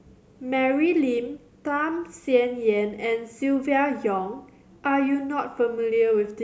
Mary Lim Tham Sien Yen and Silvia Yong are you not familiar with